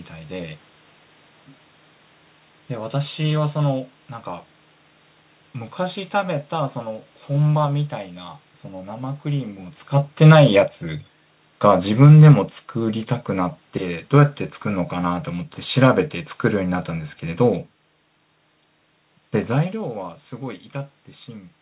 たいで、で、私はその、なんか、昔食べた、その、本場みたいな、その生クリームを使ってないやつが自分でも作りたくなって、どうやって作るのかなと思って調べて作るようになったんですけれど、で、材料はすごい至ってシンプ